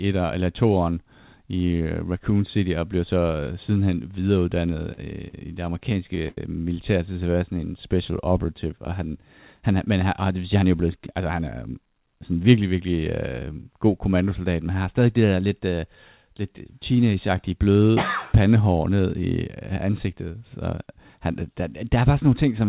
et eller toeren, i øh, Raccoon City, og blev så øh, sidenhen videreuddannet øh, i det amerikanske militær til at være sådan en special operative, og han, han men han, og det vil sige, han er jo blevet, altså han er sådan virkelig, virkelig øh, god kommandosoldat, men han har stadig det der lidt, øh, lidt teenage bløde pandehår ned i ansigtet. Så han, der, der er bare sådan nogle ting, som